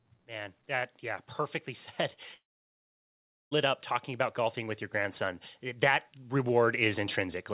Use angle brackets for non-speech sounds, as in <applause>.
Man, that yeah, perfectly <laughs> said. lit up talking about golfing with your grandson. That reward is intrinsic. Like what